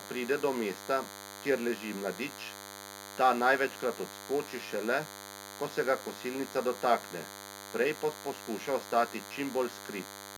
pride do mesta, kjer leži mladič, ta največkrat odskoči šele, ko se ga kosilnica dotakne, prej pa poskuša ostati čim bolj skrit.